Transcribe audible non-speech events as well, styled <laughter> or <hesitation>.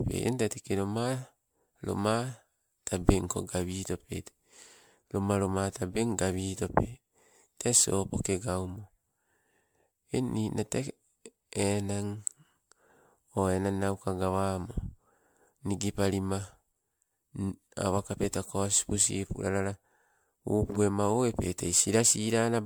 epe eng te teke loma tabenko gawitope loma loma taben gawitope. Te sopoke gaumo ninna te eng oh enan nauka gawamo, nigi palima <hesitation> awa kapeta sipusipu lalala upu ema owepe sila sila naba